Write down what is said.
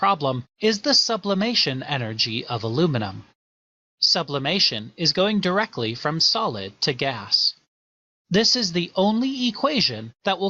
problem is the sublimation energy of aluminum. Sublimation is going directly from solid to gas. This is the only equation that will